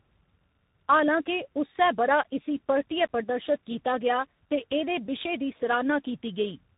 हालां के, उस्सै ब'रा इस्सी परतियै प्रदर्शत कीता गेआ ते एह्‌‌‌दे बिशे दी सराह्‌‌ना कीती गेई।